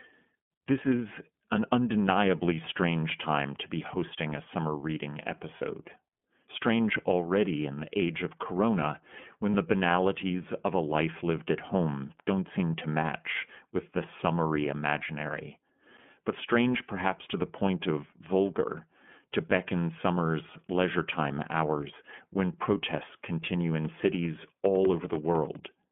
This is an undeniably strange time to be hosting a summer reading episode. Strange already in the age of Corona, when the banalities of a life lived at home don't seem to match with the summery imaginary but strange perhaps to the point of vulgar, to beckon summer's leisure time hours when protests continue in cities all over the world,